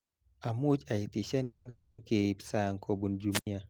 Amuch aitishan keib sang kobun Jumia